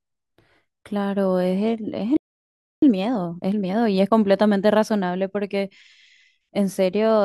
claro, es el, es el miedo, es el miedo y es completamente razonable porque en serio